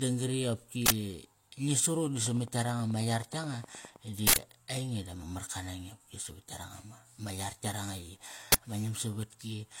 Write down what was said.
dadang gari opki, ngi saru di samat yaranga ma yar yanga. di ainge di ama marka nange. Qopki savat yaranga ma yar yaranga i ama ngiam savatki,